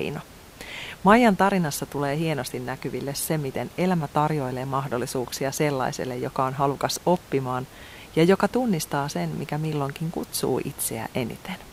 Maijan tarinassa tulee hienosti näkyville se, miten elämä tarjoilee mahdollisuuksia sellaiselle, joka on halukas oppimaan ja joka tunnistaa sen, mikä milloinkin kutsuu itseä eniten.